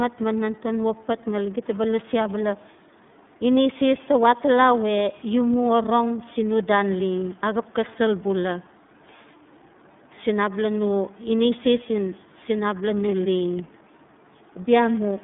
ma natanua pat ngali gita ba lasi abala ineses ta we atala we u mu orong sin no dan leng, axap xa sel bula sin abala no neses sin abala no leng bia mu.